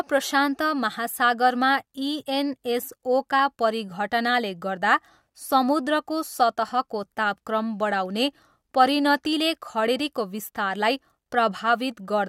प्रशान्त महासागरमा इएनएसओका परिघटनाले गर्दा समुद्रको सतहको तापक्रम बढाउने परिणतिले खडेरीको विस्तारलाई प्रभावित